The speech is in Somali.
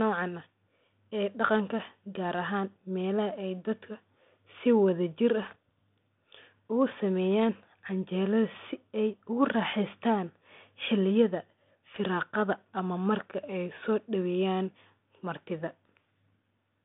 nocan ah dhaqanka gar ahan melaha ay dadka si wadajir ah ogu sameeyan canjelada si ay ogu raxeystan xiliyada firaqada ama marki ay raban in ay soo dhaweyan martida